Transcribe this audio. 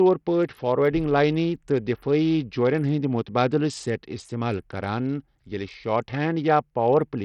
طور پٲٹھۍ فارورڈنگ لٲنہ تہٕ دِفٲعی جوٗرٮ۪ن ہنٛدۍ مُتبادلہٕ سٮ۪ٹ استعمال کران ییٚلہِ شارٹ ہینڈ یا پاور پلے